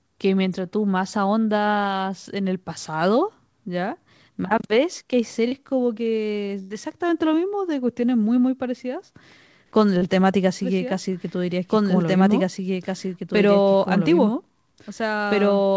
que mientras tú más ahondas en el pasado, ¿ya? Más ves que hay series como que de exactamente lo mismo, de cuestiones muy, muy parecidas, con la temática así que casi que tú dirías que es como lo mismo, pero antiguo. O sea,